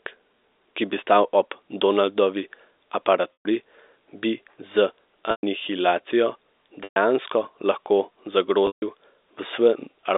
ki bi stal ob Donaldovi aparaturi, bi z anihilacijo dejansko lahko zagrozil vsem